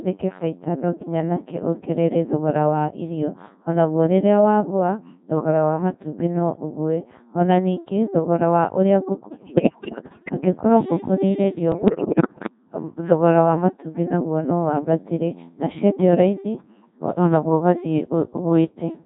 athondeke baita no nginya onake ongerere thogora wa irio, onaguo rĩrĩa wagũa, thogora wa matumbĩ no ũgũe. Ona ningĩ, thogora wa ũrĩa ngũkũ irendio angĩkorwo ngũkũ nĩ irendio goro, thogora wa matumbĩ ona guo no wambatire na ciendio raithi ona guo ũgathiĩ ũgũĩte.